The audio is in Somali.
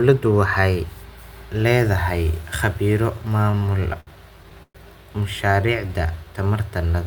Dawladdu waxay la'dahay khabiiro maamula mashaariicda tamarta